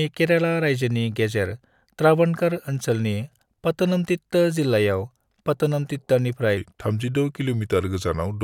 केरेला रायजोनि गेजेर त्रावणकर ओनसोलनि पातनमतिट्टा जिल्लायाव पातनमतिट्टानिफ्राय 36 किल'मितार गोजानाव